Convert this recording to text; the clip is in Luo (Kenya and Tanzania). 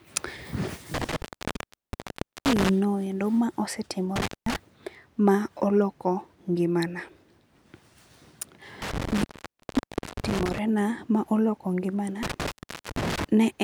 gino endo ma osetimore ma oloko ngima na. na ma oloko ngima na ne